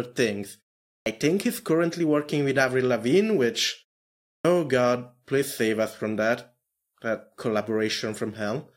things. I think he's currently working with Avril Lavigne, which, oh god, please save us from that. That collaboration from hell.